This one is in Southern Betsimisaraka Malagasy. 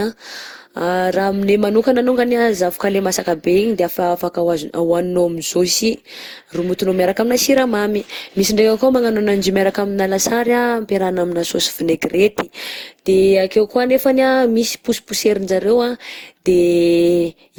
raha aminay manokana alongany anh zavokà lay masaka be igny tonga de afa afaka ho azo hohaninao am'zao si, romotinao miaraka aminà siramamy. _x000D_ Misy ndraika koa magnano ananjy io miaraka aminà lasary anh ampiarahana aminà saosy vinaigrety, de akeo koa anefany anh misy posiposerin-jareo anh de